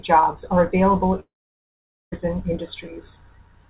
jobs are available in Prison Industries.